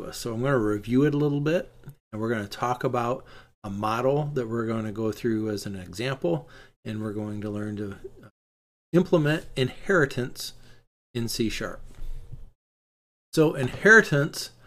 us. So I'm going to review it a little bit and we're going to talk about a model that we're going to go through as an example and we're going to learn to uh, implement inheritance in C sharp. So inheritance